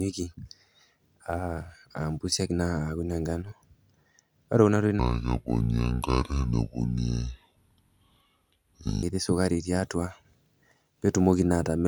engano, oore kuuna tokitin naa keponi enkare neponi enkiti sukari tiatua, peyie etumoki naa